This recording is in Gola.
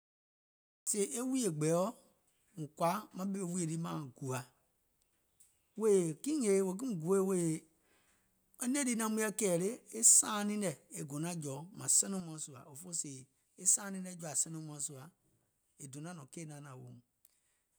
sèè e wùìyè gbɛɛo, mùŋ kɔ̀à maŋ ɓèmè wùìyè lii maaŋ gùȧ, wèè kiìŋ nèè, wèè kiìŋ mùŋ guoèè, wèè e nɛ̀ŋ lii naum yɛi kɛ̀ɛ̀ le e sàaaŋ niŋ nɛ̀ e go nȧŋ jɔ̀ mȧŋ sɛnìum mȧŋ sùȧ, òfoo sèè e sàaŋ niŋ nɛ̀ jɔ̀à sɛnìum mȧŋ sùȧ, è donȧŋ nɔ̀ŋ keì naanȧȧŋ weèum,